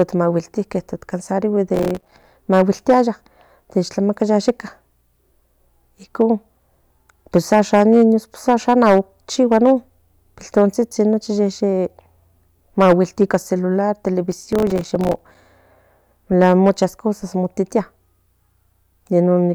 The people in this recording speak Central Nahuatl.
mo cansaguilis de maguitiaya tus tlamacaya yeka icon pues ashan amo chihua non nochi maguitia ipan celuarl television ahora muchas cosas motitia de yenon